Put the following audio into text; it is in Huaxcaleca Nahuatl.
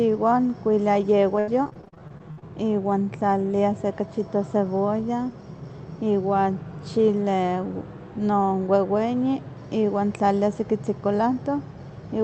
nchiwa nikuilia niewayo iwan niktlalilia se kachito cebolla iwan chile non weweyi, iwa niktlalilia sekitzin culanto,